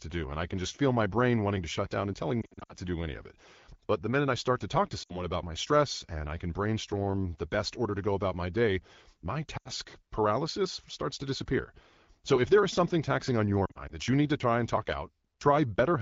to do, and I can just feel my brain wanting to shut down and telling me not to do any of it. But the minute I start to talk to someone about my stress and I can brainstorm the best order to go about my day, my task paralysis starts to disappear. So if there is something taxing on your mind that you need to try and talk out, Try BetterHelp